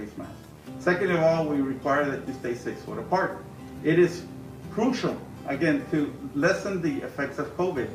face mask. Second of all, we require that you stay six foot apart. It is crucial, again, to lessen the effects of COVID.